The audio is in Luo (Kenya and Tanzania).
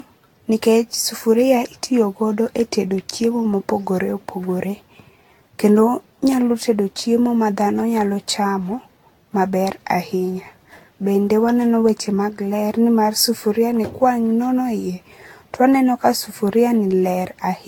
nikech sufuria itiyogodo e tedo chiemo mopogore opogore kendo nyalo tedo chiemo ma dhano nyalo chamo maber ahinya. Bende waneno weche mag ler nmar sufuriani kwanono iye to waneno ka sufuriani ler